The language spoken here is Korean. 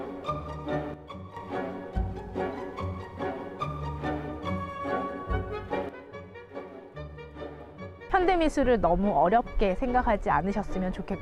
현대미술을 너무 어렵게 생각하지 않으셨으면 좋겠고